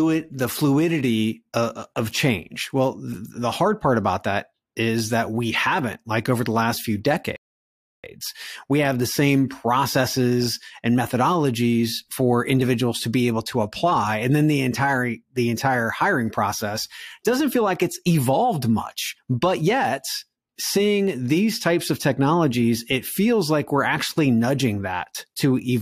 the fluidity uh, of change. Well, the hard part about that is that we haven't like over the last few decades. We have the same processes and methodologies for individuals to be able to apply and then the entire the entire hiring process doesn't feel like it's evolved much. But yet, seeing these types of technologies, it feels like we're actually nudging that to